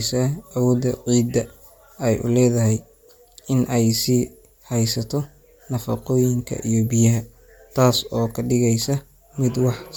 awoodda ciidda ay u leedahay in ay sii haysato nafaqooyinka iyo biyaha, taas oo ka dhigaysa mid wax